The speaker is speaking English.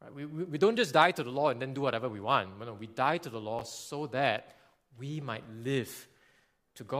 Right? We, we, we don't just die to the law and then do whatever we want. No, no, we die to the law so that we might live to